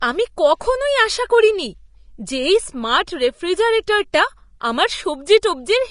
আমি কখনই আশা করিনি যে এই স্মার্ট রেফ্রিজারেটরটা আমার সব্জি টব্জির